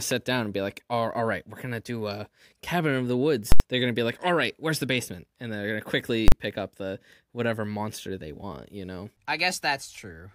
sit down and be like all right we're gonna do a cabin of the woods they're gonna be like all right where's the basement and they're gonna quickly pick up the whatever monster they want you know i guess that's true